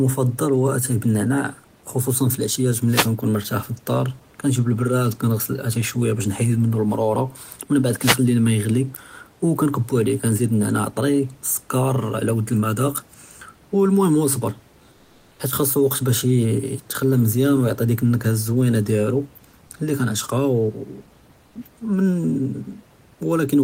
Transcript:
אֶלְמֻפַדָּל הוּוָא אֲתַאי בַּנְעְנַע, חְ'וּסוּסַאן פִּלְעַשְיַאת מֵין כַּנְכּוּן מְרְתַח בֶּדְדַאר כַּנְגִ'יב אֶלְבֻּרַאד כַּנְעַסְל אֶלְתַּאי שְווַיַّا בַּש נְחַיַד מִנוּ לְמַרוּרָה וּמֵבְעַד כַּנְחַלִّي אֶלְמַא יִגְלִי וּכַנְקִבּוּ עַלְיֵה כַּנְזִיד אֶלְנְעְנַע וְהוּוָא טָרִי, אֶלְסֻּכַּר עַלַא אֶלְמַזָאק מֻהִם וְאֶסְבֶּר חִיַת חָצּו וַקְתּ בַּש יִתְחַלָּא מְזְיַאן וְיַעְטִי דִּיקּ אֶלְנַקְהַה אֶזְזוּינָה דִּיַאלו וְלָקִין